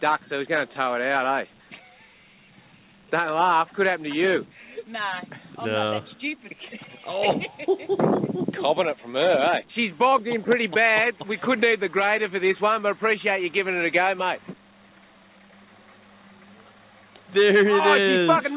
stuck, so he's gonna tow it out, eh? Don't laugh could happen to you. No, I'm No. not that stupid. Oh, cobbing it from her, eh? She's bogged in pretty bad. We could need the grader for this one, but appreciate you giving it a go, mate. There it is. oh, she's fucking